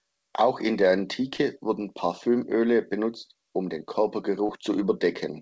Auch in der Antike wurden Parfüm-Öle benutzt, um den Körpergeruch zu überdecken.